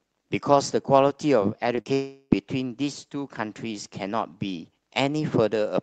because the quality of education between these two countries cannot be any further